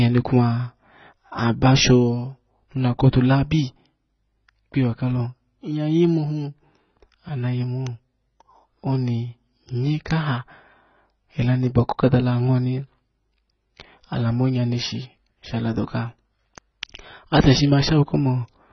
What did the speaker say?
na ba sho nuna kotulabi kpiyiwa kalo nyya yimuhin anu yayimu hi oni nye kaha ela ni gboko kha dala ango ni ala mo nya neshi shala doka, ase shishini ba shawo ko